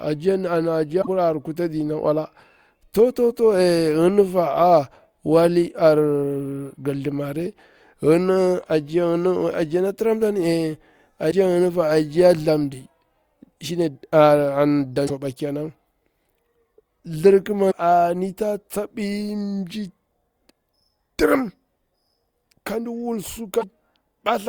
an ajiya buru a kuta di na ola toto gini fa wai ar haldimare, ajiya na tiramtari gini fa ajiya thlamndi an danchabo kenan. Thlirkiman ari tsa tsabi nji tirim, kan wul su, kan batha